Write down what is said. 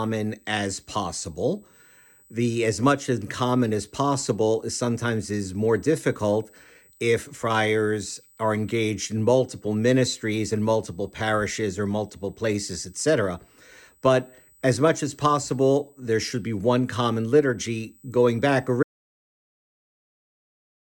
common as possible. The as much in common as possible is sometimes is more difficult if friars are engaged in multiple ministries and multiple parishes or multiple places, etc. But as much as possible, there should be one common liturgy going back originally